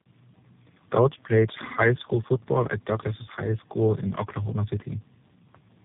Gautt played high school football at Douglass High School in Oklahoma City.